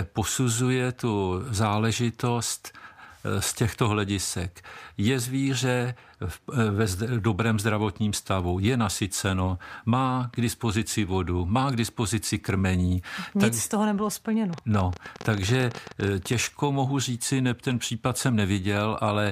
posuzuje tu záležitost eh, z těchto hledisek. Je zvíře eh, ve dobrém zdravotním stavu, je nasyceno, má k dispozici vodu, má k dispozici krmení. Nic tak, z toho nebylo splněno. No, takže těžko mohu říci, ne, ten případ jsem neviděl, ale